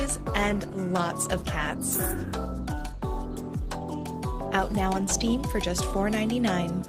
and lots of cats out now on Steam for just $4.99.